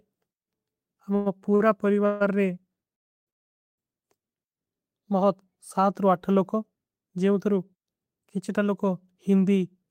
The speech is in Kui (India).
ହମା ପୂରା ପରିଵାର ହୈ ମହତ ସାତ୍ର ଵାଠ ଲୋକୋ। ଜେଵତରୁ କିଛଟା ଲୋକୋ ହିଂଦୀ